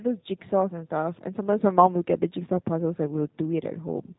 those jigsaws and stuff and sometimes my mum will get the jigsaw puzzles and we'll do it at home